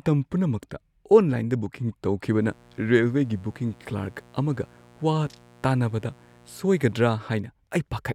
ꯃꯇꯝ ꯄꯨꯝꯅꯃꯛꯇ ꯑꯣꯟꯂꯥꯏꯟꯗ ꯕꯨꯀꯤꯡ ꯇꯧꯈꯤꯕꯅ, ꯔꯦꯜꯋꯦꯒꯤ ꯕꯨꯀꯤꯡ ꯀ꯭ꯂꯔꯛ ꯑꯃꯒ ꯋꯥ ꯇꯥꯅꯕꯗ ꯁꯣꯏꯒꯗ꯭ꯔꯥ ꯍꯥꯏꯅ ꯑꯩ ꯄꯥꯈꯠꯂꯦ